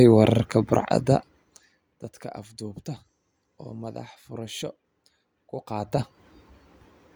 weerarkaas burcadda dadka afduubta oo madax furasho ka qaata.